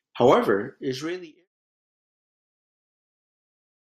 However, Israeli Air Force reconnaissance revealed the Egyptian